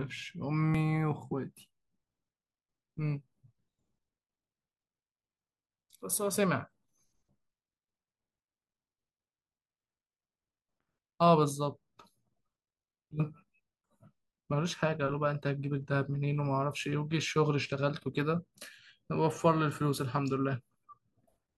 عرفش امي واخواتي امم بس هو سمع اه بالظبط ملوش حاجه قالوا بقى انت هتجيب الدهب منين وما اعرفش ايه وجي الشغل اشتغلت وكده وفر لي الفلوس الحمد لله